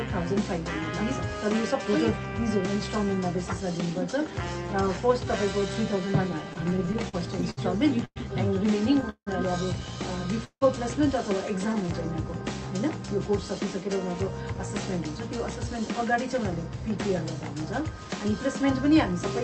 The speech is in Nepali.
at thousand five hundred fees तर यो सबै फिजहरू इन्स्टलमेन्टमा बेसिसमा दिनुपर्छ फर्स्ट तपाईँको थ्री थाउजन्ड वान हन्ड्रेड दियो फर्स्ट इन्स्टलमेन्ट एन्ड रिमेनिङ उनीहरूले अब बिफोर प्लेसमेन्ट अथवा एक्जाम हुन्छ यिनीहरूको होइन यो कोर्स सकिसकेर उनीहरूको असेसमेन्ट हुन्छ त्यो असेसमेन्ट अगाडि चाहिँ उनीहरूले फी क्लियर गर्दा हुन्छ अनि प्लेसमेन्ट पनि हामी सबै